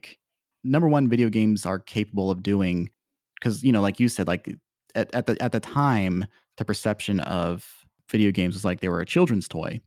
number one video games are capable of doing because you know like you said like at, at the at the time the perception of video games was like they were a children's toy